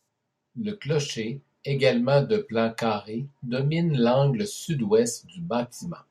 Le clocher, également de plan carré domine l'angle sud-ouest du bâtiment.